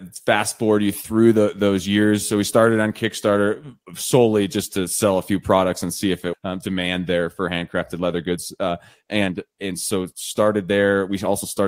fast forward you through the, those years so we started on kickstarter solely just to sell a few products and see if it um, demand there for handcrafted leather goods uh, and and so started there. We also started